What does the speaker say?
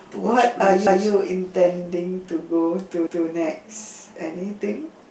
what are you intending to go to next anything